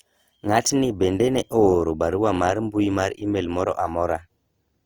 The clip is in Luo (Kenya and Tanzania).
ng'atni bende ne ooro barua mar mbui mar email moro amora